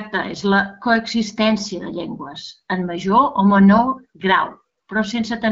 és la coexistència de llengües, en major o menor grau, però sense